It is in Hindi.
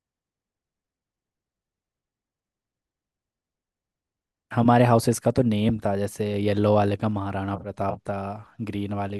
हमारे हाउसेस का तो नेम था जैसे येलो वाले का महाराणा प्रताप था ग्रीन वाले